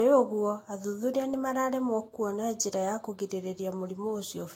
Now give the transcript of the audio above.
ũguo, athuthuria nĩ mararemwo kuona njĩra ya kũgirĩrĩria mũrimũ ũcio